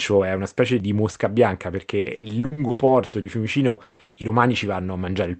è una specie di mosca bianca perché il lungo porto di Fiumicino i romani ci vanno a mangiare il